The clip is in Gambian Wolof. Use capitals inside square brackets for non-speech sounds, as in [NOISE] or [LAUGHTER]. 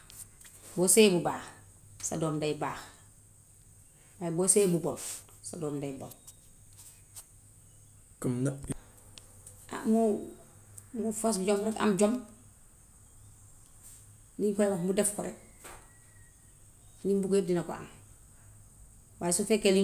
Boo sëy bu baax walla boo sëy bu bon sa doom day bon [UNINTELLIGIBLE] ah mu mu fas jom rekk am jom, liñ koy wax mu def ko rekk, lim bugg yépp dina ko am. Waaye su fekkee liñ